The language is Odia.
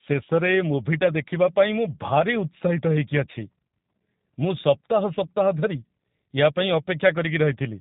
ଶେଷରେ ଏ ମୁଭିଟା ଦେଖିବା ପାଇଁ ମୁଁ ଭାରି ଉତ୍ସାହିତ ହେଇକି ଅଛି! ମୁଁ ସପ୍ତାହ ସପ୍ତାହ ଧରି ୟା' ପାଇଁ ଅପେକ୍ଷା କରିକି ରହିଥିଲି ।